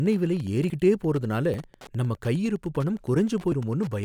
எண்ணை விலை ஏறிக்கிட்டே போறதுனால நம்ம கையிருப்பு பணம் குறைஞ்சு போயிருமோனு